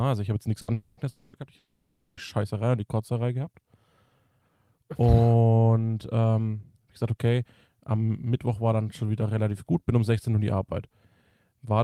Ah, also ich habe jetzt nichts Ansteckendes gehabt. Ich Scheißerei und die Kotzerei gehabt. Und ähm, ich gesagt, okay, am Mittwoch war dann schon wieder relativ gut, bin um 16 Uhr in die Arbeit. War